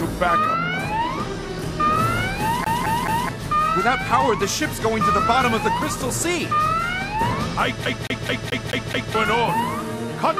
backup. without power, the ship's going to the bottom of the Crystal Sea. I an order. Cut